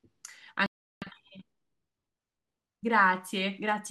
Anche Grazie, grazie